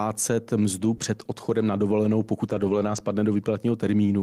vyplácet mzdu před odchodem na dovolenou, pokud ta dovolená spadne do výplatního termínu,